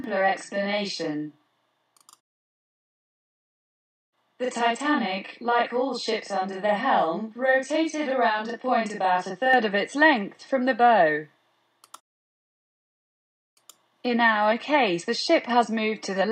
explanation. The Titanic, like all ships under the helm, rotated around a point about a third of its length from the bow. In our case the ship has moved to the